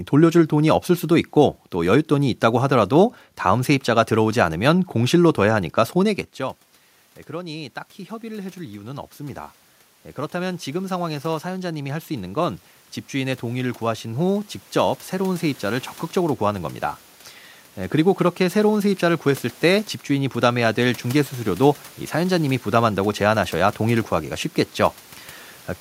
돌려줄 돈이 없을 수도 있고 또 여윳돈이 있다고 하더라도 다음 세입자가 들어오지 않으면 공실로 둬야 하니까 손해겠죠. 예, 그러니 딱히 협의를 해줄 이유는 없습니다. 예, 그렇다면 지금 상황에서 사연자님이 할 수 있는 건 집주인의 동의를 구하신 후 직접 새로운 세입자를 적극적으로 구하는 겁니다. 예, 그리고 그렇게 새로운 세입자를 구했을 때 집주인이 부담해야 될 중개 수수료도 사연자님이 부담한다고 제안하셔야 동의를 구하기가 쉽겠죠. 아,